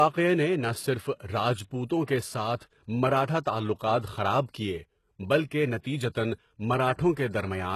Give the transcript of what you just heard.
واقعہ نے نہ صرف راجپوتوں کے ساتھ مراٹھا تعلقات خراب کیے بلکہ نتیجتاََ مراٹھوں کے درمیان